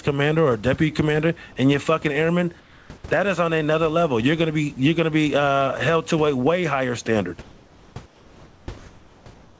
commander or a deputy commander, and you're fucking airman, that is on another level. You're gonna be you're gonna be uh, held to a way higher standard